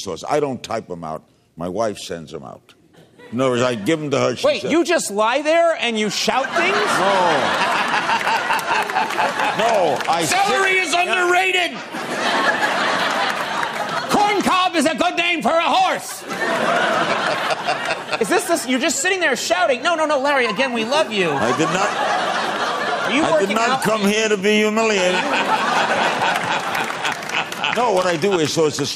thoughts. I don't type them out. My wife sends them out. In other words, I give them to her. She Wait, said, you just lie there and you shout things? No. no, I. Celery is underrated. Corn cob is a good name for a horse. is this this? You're just sitting there shouting. No, no, no, Larry. Again, we love you. I did not. Are you I did not out? come here to be humiliated. No, what I do is, so it's a